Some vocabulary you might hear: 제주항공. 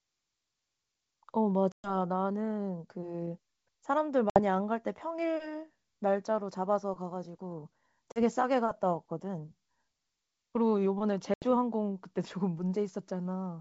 어, 맞아. 나는 그 사람들 많이 안 갈 때 평일 날짜로 잡아서 가가지고 되게 싸게 갔다 왔거든. 그리고 요번에 제주항공 그때 조금 문제 있었잖아.